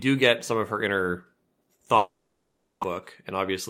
do get some of her inner thoughts book, and obviously